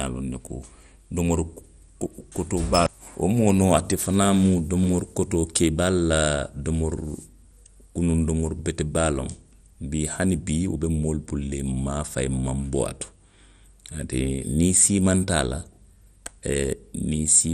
a loŋ ne ko domoroo, kuku. kuu kotoo baa. Wo moonoo ate fanaŋ domori kotoo, keebaalu la domori, kunuŋ domori bete baaloŋ. Bii hani bii wo moolu bulu le nmaŋ a fayi, nmaŋ nbo a to. Ate, niŋ i siimanta a la, niŋ i